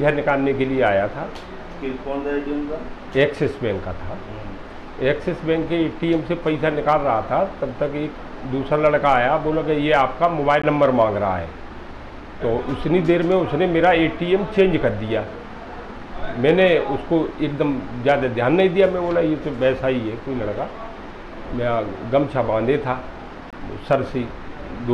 निकालने के लिए आया था कौन सा था एक्सिस बैंक का था एक्सिस बैंक के एटीएम से पैसा निकाल रहा था तब तक एक दूसरा लड़का आया बोला कि ये आपका मोबाइल नंबर मांग रहा है तो उतनी देर में उसने मेरा एटीएम चेंज कर दिया मैंने उसको एकदम ज़्यादा ध्यान नहीं दिया मैं बोला ये तो वैसा ही है कोई लड़का मेरा गमछा बांधे था सर से धूप